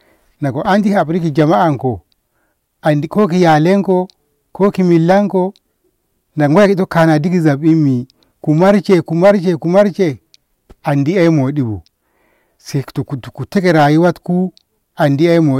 nako andi habri jama'anko andi ko ki iyalenko ko ki millanko nago kanadi ki zaɓɓinni kumarshe kumarshe kumarshe andi ey moɗibu saiku tu tu take rayuwatku andi ey